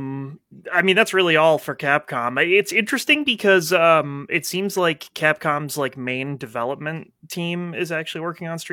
I mean that's really all for Capcom. It's interesting because um, it seems like Capcom's like main development team is actually working on Street